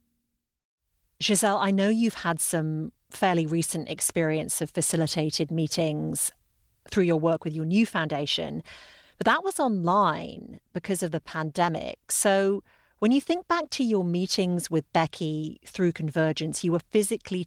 Gisele, I know you've had some fairly recent experience of facilitated meetings through your work with your new foundation, but that was online because of the pandemic. So, when you think back to your meetings with Becky through Convergence, you were physically